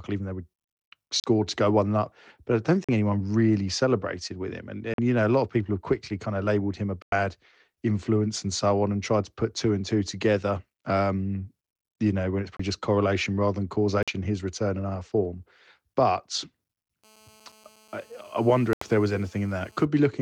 even though we scored to go one up. But I don't think anyone really celebrated with him. And and you know, a lot of people have quickly kind of labelled him a bad influence and so on, and tried to put two and two together. Um, you know, when it's probably just correlation rather than causation, his return and our form. But I, I wonder if there was anything in that. Could be looking